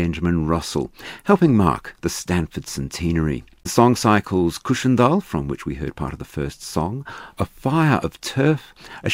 Benjamin Russell, helping mark the Stanford centenary. song cycles Cushendall, from which we heard part of the first song, A Fire of Turf, a